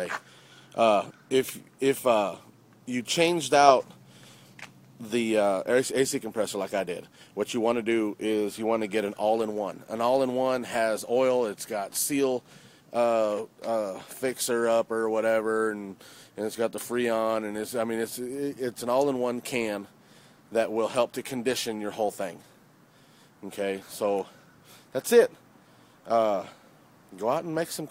Uh, if if uh, you changed out the uh, AC compressor like I did. What you want to do is you want to get an all-in-one. An all-in-one has oil. It's got seal uh, uh, fixer up or whatever, and, and it's got the Freon, and it's I mean it's it's an all-in-one can that will help to condition your whole thing. Okay, so that's it. Uh, go out and make some